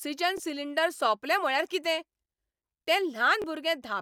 Oxygen cylinder सोंपले म्हळ्यार कितें? तें ल्हान भुरगें